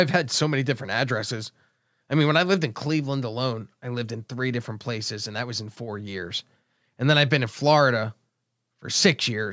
I've had so many different addresses. I mean, when I lived in Cleveland alone, I lived in three different places and that was in four years. And then I've been in Florida for six years